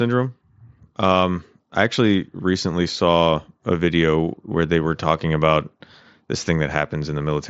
syndrome. Um, I actually recently saw a video where they were talking about this thing that happens in the military